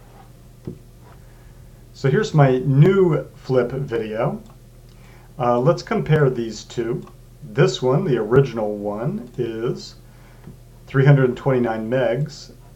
So here's my new flip video. Uh, let's compare these two. This one, the original one, is 329 megs.